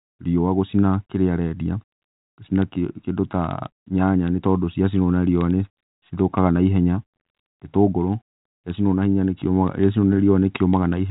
riũa gũcina kĩrĩa arendia, gũcina kĩndũ ta nyanya, nĩ tondũ ciacinwo nĩ riũa nĩcithũkaga naihenya. Gĩtũngũrũ gĩacinwo na hinya nĩ kĩũmaga gĩacinwo nĩ riũa nĩ kĩũmaga